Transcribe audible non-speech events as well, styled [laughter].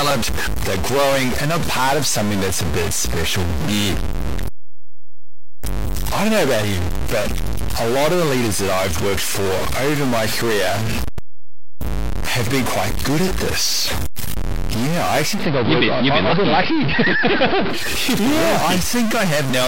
they're growing, and they're part of something that's a bit special. Mm. I don't know about you, but a lot of the leaders that I've worked for over my career have been quite good at this. Yeah, I actually think I You've been, you've been I, lucky. I've been lucky. [laughs] [laughs] you've been yeah, lucky. I think I have. Now,